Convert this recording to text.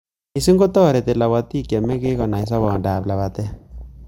Missing kotoreti lapatik che mengech konai sobondoab lapatet